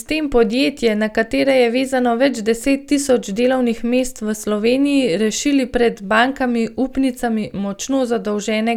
tem podjetje, na katerega je vezano več deset tisoč delovnih mest v Sloveniji, rešili pred bankami upnicami močno zadolženega